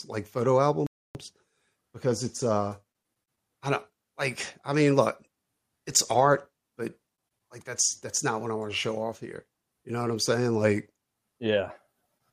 like photo albums, because it's uh, I don't like. I mean, look, it's art, but like that's that's not what I want to show off here. You know what I'm saying? Like, yeah,